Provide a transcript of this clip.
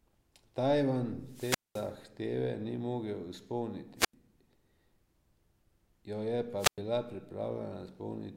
Tajvan zahteve ni mogel izpolniti, jo je bila pripravljena izpolniti